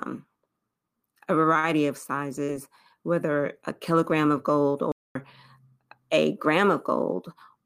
um, a variety of sizes, whether a kilogram of gold or a gram of gold,